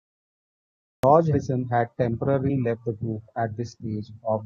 George Harrison had temporarily left the group at this stage of